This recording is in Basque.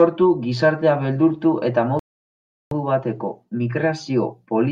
sortu, gizartea beldurtu, eta modu bateko migrazio